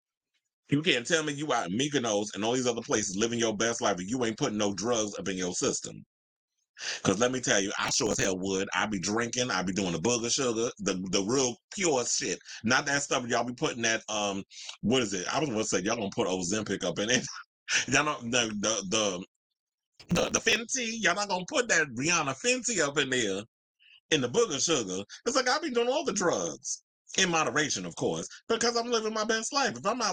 You can't tell me you out in Mykonos and all these other places living your best life and you ain't putting no drugs up in your system. Cause let me tell you, I sure as hell would. I be drinking, I be doing the booger sugar, the the real pure shit. Not that stuff y'all be putting that um, what is it? I was gonna say y'all gonna put Ozempic up in it. y'all don't the the the the the Fenty. Y'all not gonna put that Rihanna Fenty up in there in the booger sugar. It's like I be doing all the drugs in moderation, of course, because I'm living my best life. If I'm out